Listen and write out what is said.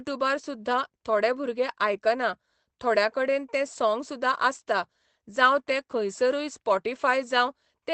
ट्यूबार सुद्दा थोडे भुरगे आयकना थोड्यां कडेन ते सोंग सुदा आसता जावं ते खंयसरूय स्पोटीफाय जावं ते